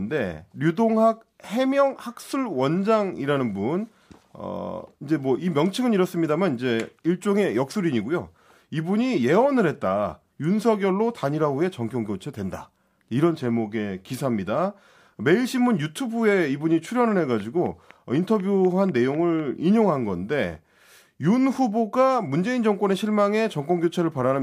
냈는데 류동학 해명 학술 원장이라는 분, 어 이제 뭐 이 명칭은 이렇습니다만 이제 일종의 역술인이고요. 이분이 예언을 했다. 윤석열로 단일화 후에 정권 교체 된다. 이런 제목의 기사입니다. 매일신문 유튜브에 이분이 출연을 해가지고 인터뷰한 내용을 인용한 건데 윤 후보가 문재인 정권의 실망에 정권 교체를 바라는